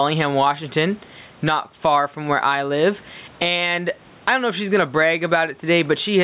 Bellingham, Washington, not far from where I live. And I don't know if she's going to brag about it today, but she